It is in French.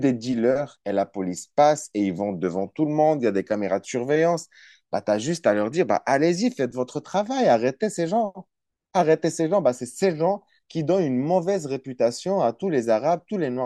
des dealers et la police passe et ils vont devant tout le monde, il y a des caméras de surveillance. Bah, tu as juste à leur dire, bah, allez-y, faites votre travail, arrêtez ces gens. Arrêtez ces gens, bah, c'est ces gens qui donnent une mauvaise réputation à tous les Arabes, tous les Noirs